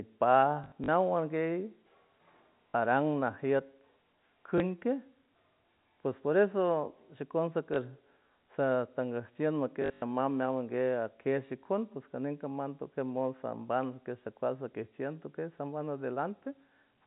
paj meawan guey arang najiet küñ kej pos por eso shikon shikej satangaj chiend nokesh sha mam meawan guea kej shikon ps canen caman tokemos sambam toke sha kual shakiejche tokej sambam adelante